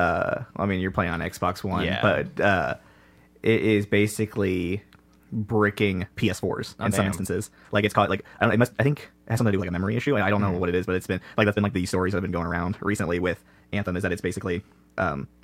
uh, I mean you're playing on Xbox One, yeah. but uh, it is basically bricking PS4s oh, in damn. some instances. Like it's caught like I don't know. It must I think it has something to do with like a memory issue. I, I don't know mm. what it is, but it's been like that's been like the stories that have been going around recently with Anthem is that it's basically um